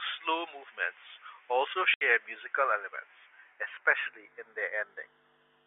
slow movements also share musical elements, especially in their ending.